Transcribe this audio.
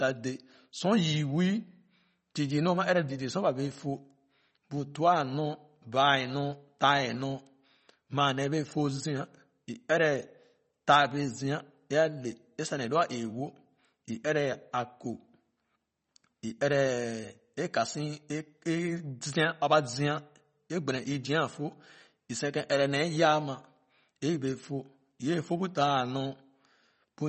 sa dẽ sor yii wii zii zii nu ama ere zii zii sor ba wee fo bu tuah a nor baa anor taa nor maa nee bee fo zia ẽ ere taa bee zia ẽ ale sa nee loo a ee-wo e ere ako o ere a ka si ẽ zia ẽ aba zia ẽ gbene ii zia a fo o lye fo bu taa anor bu